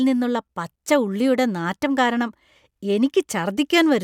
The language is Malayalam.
നിന്നുള്ള പച്ച ഉള്ളിയുടെ നാറ്റം കാരണം എനിക്ക് ഛർദ്ദിക്കാൻ വരുന്നു.